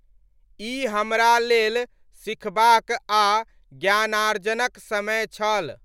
ई हमरा लेल सिखबाक आ ज्ञानार्जनक समय छल।